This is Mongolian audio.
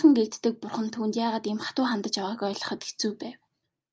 гэгддэг бурхан түүнд яагаад ийм хатуу хандаж байгааг ойлгоход хэцүү байв.